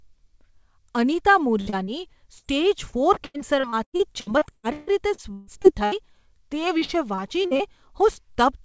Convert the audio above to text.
Anita Moorjani stage four કેન્સરમાંથી ચમત્કારિક રીતે સ્વસ્થ થઈ તે વિશે વાંચીને હું સ્તબ્ધ